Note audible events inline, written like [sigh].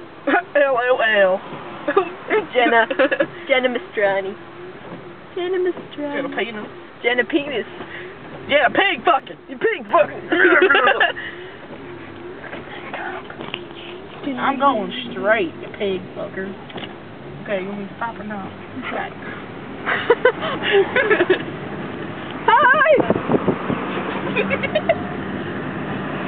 LOL. [laughs] Jenna. [laughs] Jenna Mistrani. Jenna Mistrani. Jenna Penis. Jenna Penis. Yeah, Pig fucking. You pig fucking. [laughs] I'm going straight, you pig fucker. Okay, you want me to stop or not? Okay. Hi!